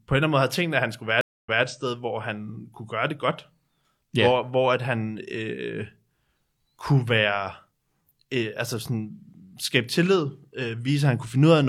på en eller anden måde havde tænkt, at han skulle være et sted, hvor han kunne gøre det godt. Yeah. Hvor, hvor at han øh, kunne være, øh, altså sådan, skabe tillid øh, vise, at han kunne finde ud af